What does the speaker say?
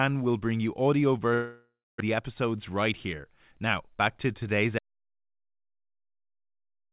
and we'll bring you audio versions the episodes right here. Now, back to today's to